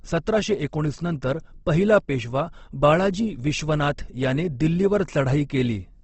सतराशे एकोणीस नंतर पहिला पेशवा बाळाजी विश्वनाथ याने दिल्लीवर चढाई केली.